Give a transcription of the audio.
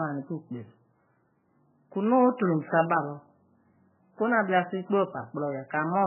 iloman kuna otolom sapa ku na abile asighe akpologhian ka mooi